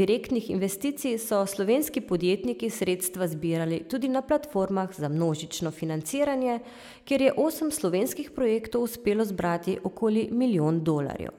direktnih investicij so slovenski podjetniki sredstva zbirali tudi na platformah za množično financiranje, kjer je osem slovenskih projektov uspelo zbrati okoli milijon dolarjev.